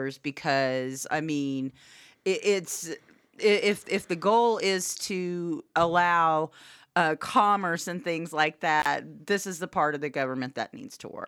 because I mean it, it's if if the goal is to allow uh, commerce and things like that, this is the part of the government that needs to work.